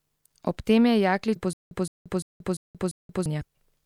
Ob tem je Jaklič opozoril varčevanja.